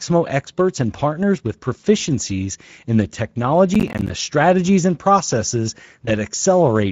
experts and partners with proficiencies in the technology and the strategies and processes that accelerate